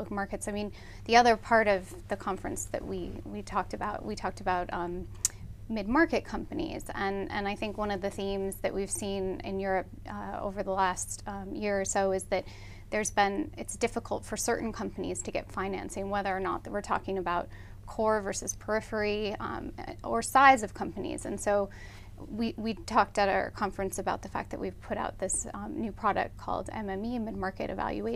markets. I mean, the other part of the conference that we we talked about, we talked about. Um, mid-market companies and and I think one of the themes that we've seen in Europe uh, over the last um, year or so is that there's been it's difficult for certain companies to get financing whether or not that we're talking about core versus periphery um, or size of companies and so we, we talked at our conference about the fact that we've put out this um, new product called MME, Mid-Market